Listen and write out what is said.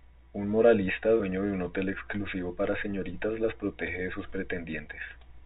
Un moralista dueño de un hotel exclusivo para señoritas las protege de sus pretendientes.